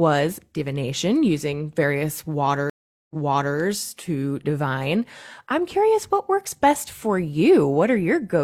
was divination, using various waters to divine. I'm curious what works best for you? What are your go